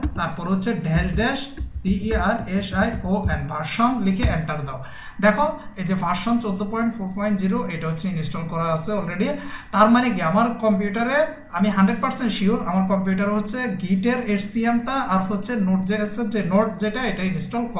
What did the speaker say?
তারপর হচ্ছে dash dash PER S I O N version লিখে এন্টার দাও দেখো এই যে ভার্সন চোদ্দো পয়েন্ট ফোর পয়েন্ট জিরো এটা হচ্ছে ইনস্টল করা আছে অলরেডি তার মানে কি আমার কম্পিউটারে আমি হান্ড্রেড পার্সেন্ট শিওর আমার কম্পিউটার হচ্ছে গিটের এসসিএমটা আর হচ্ছে নোট যে যে নোট যেটা এটা ইনস্টল